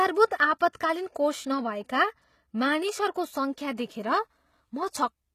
आधारभूत आपतकालीन कोष नभएका मानिसहरूको सङ्ख्या देखेर म छक्क